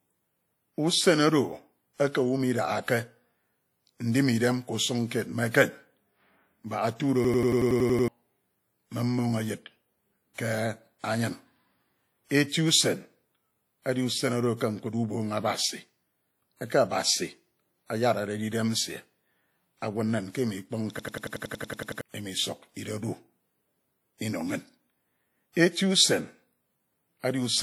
Usen oro eke owu midahake ndime idem kusun kied me eken; mbak etudo me mmoñ eyed ke anyin. Eti usen edi usen oro eke nkudde uboñ Abasi eke Abasi ayarade idem awud nsin ke imo kponke imo isuk idedu ino inñ. Eti usen edi usen